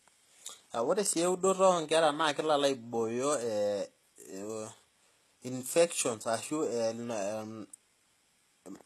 ore si eudoto onkera na kelo aibooyo infections